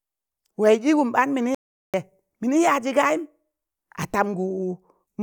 waịz igụn ɓaan mịnị sẹ mịnị yaazị gayịm atamgụ